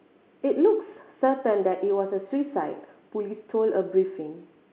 it looks certain that it was a suicide police told a briefing